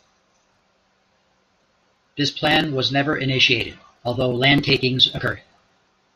This plan was never initiated, although land takings occurred.